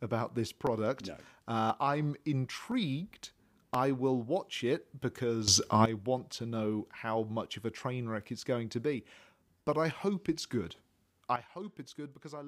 about this product. No. Uh, I'm intrigued. I will watch it because I want to know how much of a train wreck it's going to be. But I hope it's good. I hope it's good because I